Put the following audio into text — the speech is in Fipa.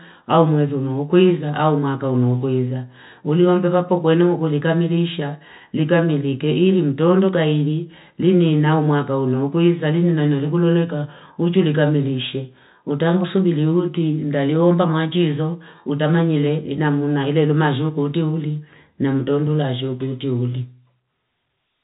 Aumwezu unokoiza. Aumaka unokoiza. Uliwombe papa kwenye mkuli kamirisha. Likamirike ili mtondo kaili. Lini naumaka unokoiza. Lini nanyoliku loleka. Ujuilikamirisha. Utangusubili uti. Ndalihomba machizo. Utamangile. Inamunahile lumajo kuti huli. Na mtondo lajo kuti huli.